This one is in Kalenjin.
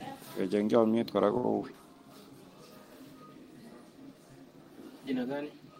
Kecheg chomnyet kora kouy